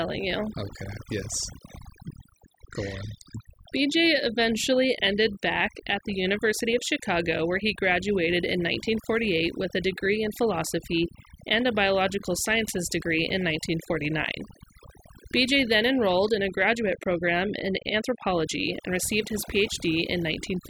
telling you. Okay, yes. Go on. BJ eventually ended back at the University of Chicago, where he graduated in 1948 with a degree in philosophy and a biological sciences degree in 1949. BJ then enrolled in a graduate program in anthropology and received his PhD in